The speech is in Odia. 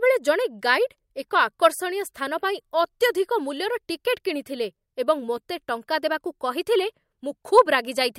ଜଣେ ଗାଇଡ୍ ଏକ ଆକର୍ଷଣୀୟ ସ୍ଥାନ ପାଇଁ ଅତ୍ୟଧିକ ମୂଲ୍ୟର ଟିକେଟ୍ କିଣିଥିଲେ ଏବଂ ମୋତେ ଟଙ୍କା ଦେବାକୁ କହିଥିଲେ, ମୁଁ ଖୁବ୍ ରାଗିଯାଇଥିଲି।